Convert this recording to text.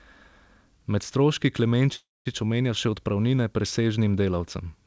Med stroški Klemenčič omenja še odpravnine presežnim delavcem.